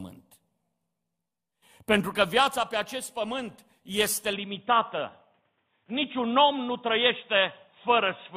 pământ. Pentru că viața pe acest pământ este limitată. Niciun om nu trăiește fără